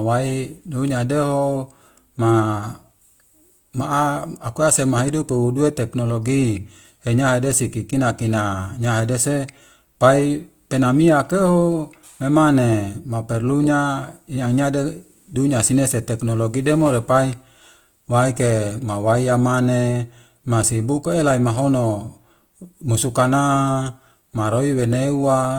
Mawai nyunadeho ma ma akuase mahidupu uduwe teknologi. Enyahede sikikin kina nya hedese pai penamia keho emane maperlunya nyanyade dunya sinese teknologi demo repi waike mawayamane masibuka elai mahonomusukana, marau wenewa,